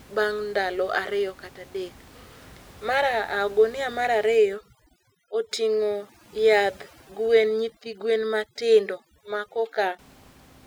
bang ndalo ariyo kata adek. Mar ogunia mar ariyo oting'o yadh gwen nyithi gwen matindo makoka